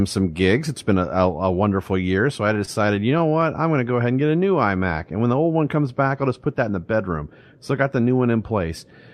some gigs. It's been a, a, a wonderful year, so I decided, you know what, I'm going to go ahead and get a new iMac, and when the old one comes back, I'll just put that in the bedroom. So I got the new one in place.